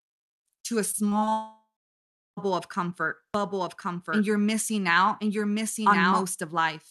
to a small bubble of comfort and you're missing out on most of life.